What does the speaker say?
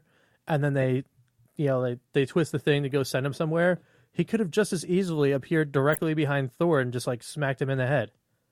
and then they you know they they twist the thing to go send him somewhere he could have just as easily appeared directly behind Thor and just like smacked him in the head.